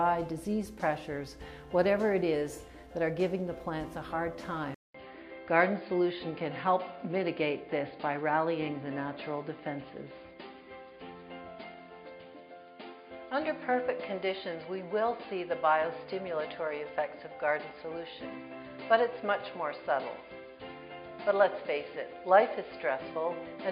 dry, disease pressures, whatever it is that are giving the plants a hard time Garden Solution can help mitigate this by rallying the natural defenses. Under perfect conditions, we will see the biostimulatory effects of garden solution, but it's much more subtle. But let's face it, life is stressful,